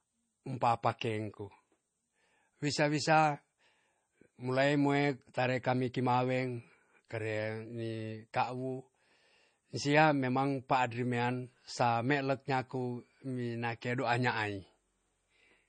umpapa kengku wisa wisa mulae moek tare kami kimaweng kare ni kau i sia memang paadri mean sa melek nyaku mi nakedu anya ai